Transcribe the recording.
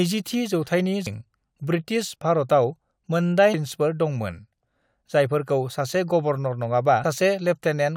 "20थि जौथाइनि जोबनायथिं, ब्रिटिश भारतआव मोनदाइन प्रभिन्सफोर दंमोन, जायफोरखौ सासे गबर्नर नङाबा सासे लेफ्टेनेन्ट